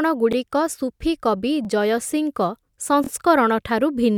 ସଂସ୍କରଣଗୁଡ଼ିକ ସୁଫି କବି ଜୟସିଙ୍କ ସଂସ୍କରଣଠାରୁ ଭିନ୍ନ